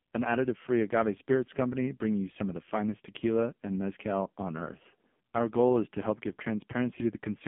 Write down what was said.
an additive free agave spirits company bringing you some of the finest tequila and mezcal on earth. Our goal is to help give transparency to the